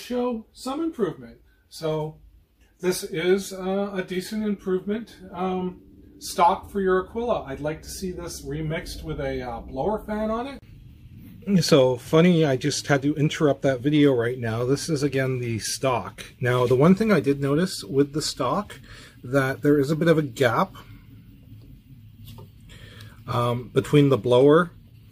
show some improvement. So this is uh, a decent improvement um, stock for your Aquila. I'd like to see this remixed with a uh, blower fan on it. So funny, I just had to interrupt that video right now. This is again the stock. Now the one thing I did notice with the stock that there is a bit of a gap um, between the blower